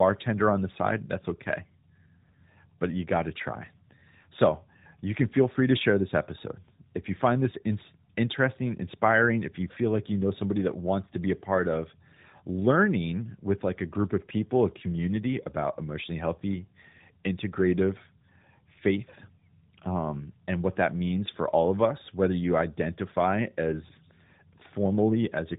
bartender on the side, that's okay. But you got to try. So you can feel free to share this episode. If you find this in- interesting, inspiring, if you feel like you know somebody that wants to be a part of learning with like a group of people, a community about emotionally healthy, integrative faith um, and what that means for all of us, whether you identify as formally as a